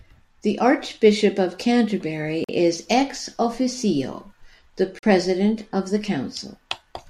The Archbishop of Canterbury is "ex officio" the President of the Council.